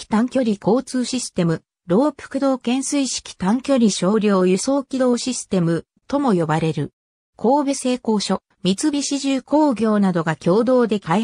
短距離交通システム、ロープ駆動懸垂式短距離少量輸送機動システムとも呼ばれる。神戸製鋼所、三菱重工業などが共同で開